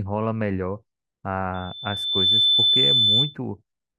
desenrola melhor a, as coisas, porque é muito,